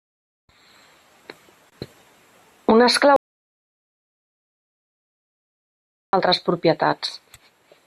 Un esclau en altres propietats.